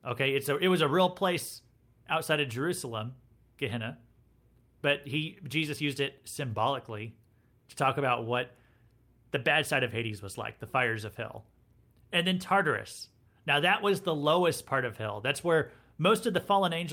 Okay, it's a, it was a real place outside of Jerusalem, Gehenna, but he Jesus used it symbolically to talk about what the bad side of Hades was like, the fires of hell. And then Tartarus. Now that was the lowest part of hell. That's where most of the fallen